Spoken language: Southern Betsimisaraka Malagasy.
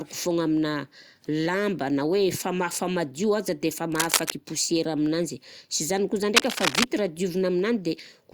foana amina lamba na hoe famafa madio aza defa mahafaky poussiere aminanzy, sy zany kosa ndraika fa vitre diovina aminany de